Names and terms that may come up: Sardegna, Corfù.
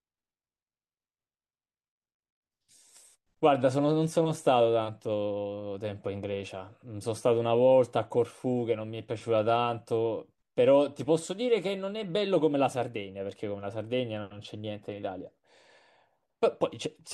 Guarda, sono- non sono stato tanto tempo in Grecia. Mm, Sono stato una volta a Corfù che non mi è piaciuta tanto, però ti posso dire che non è bello come la Sardegna, perché come la Sardegna non c'è niente in Italia. P- Poi, c'è-